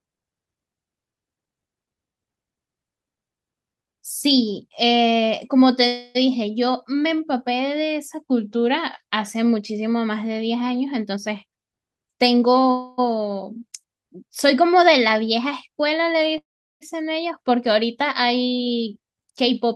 sí, eh, como te dije, yo me empapé de esa cultura hace muchísimo más de 10 años, entonces tengo soy como de la vieja escuela, le dicen ellos, porque ahorita hay K-popers